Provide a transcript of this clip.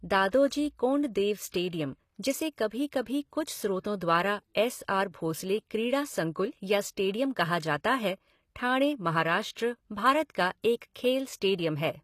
Dadoji Konddeo stadium, जिसे कभी कभी कुछ स्रोतों द्वारा एस आर भोसले क्रीड़ा संकुल या स्टेडियम कहा जाता है, ठाणे, महाराष्ट्र, भारत का एक खेल स्टेडियम है।